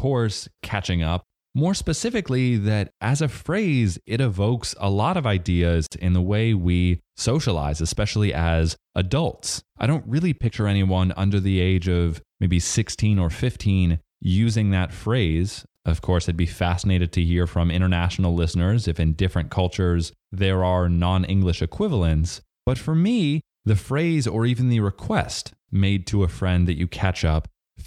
course, catching up. More specifically, that as a phrase, it evokes a lot of ideas in the way we socialize, especially as adults. I don't really picture anyone under the age of maybe 16 or 15 using that phrase. Of course, I'd be fascinated to hear from international listeners if in different cultures there are non English equivalents. But for me, the phrase or even the request made to a friend that you catch up